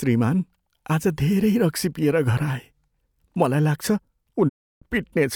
श्रीमान् आज धेरै रक्सी पिएर घर आए। मलाई लाग्छ उनले पिट्नेछन्।